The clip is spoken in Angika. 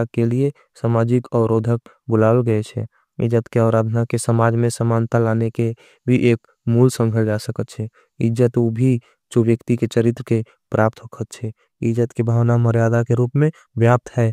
के लिए समाजीक और ओधक बुलावल गये छे। इजत के उधारना के समाज में समानता लाने के भी एक मू